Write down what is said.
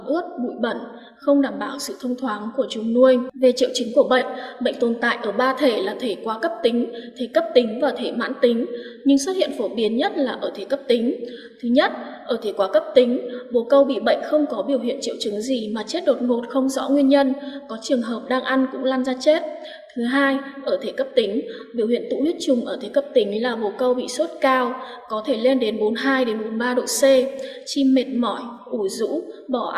ướt, bụi bẩn, không đảm bảo sự thông thoáng của chúng nuôi. Về triệu chứng của bệnh, bệnh tồn tại ở ba thể là thể quá cấp tính, thể cấp tính và thể mãn tính, nhưng xuất hiện phổ biến nhất là ở thể cấp tính. Thứ nhất, ở thể quá cấp tính, bồ câu bị bệnh không có biểu hiện triệu chứng gì mà chết đột ngột không rõ nguyên nhân, có trường hợp đang ăn cũng lăn ra chết. Thứ hai, ở thể cấp tính, biểu hiện tụ huyết trùng ở thể cấp tính là bồ câu bị sốt cao, có thể lên đến 42 đến 43 độ C, chim mệt mỏi, ủ rũ, bỏ